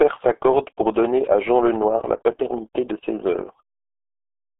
s'accordent pour donner à Jean Le Noir la paternité de ces œuvres.